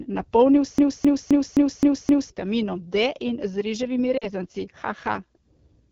"Napolnil vitaminom D in z riževimi rezanci, ha ha.